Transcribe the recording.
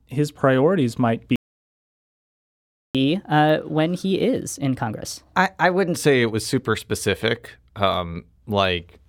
his priorities might be uh, when he is in Congress? I, I wouldn't say it was super specific. Um, like